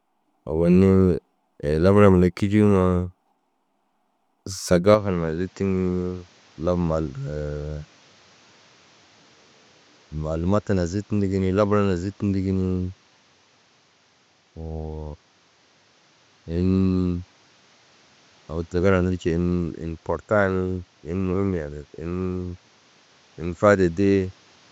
Owoni labara mura kîjuuŋo sagaafa numa na zîttiŋii maalumata numa zîttindigi ni labara numa zîttindigi ni in ni aũ tige daa ri ceŋi emporta ni ini muhim yaanii in ni ini faide dii